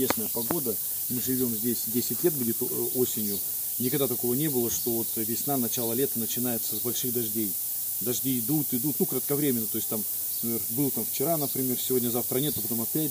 интересная погода. Мы живем здесь 10 лет будет э, осенью. Никогда такого не было, что вот весна, начало лета начинается с больших дождей. Дожди идут, идут, ну, кратковременно. То есть там, например, был там вчера, например, сегодня, завтра нет, а потом опять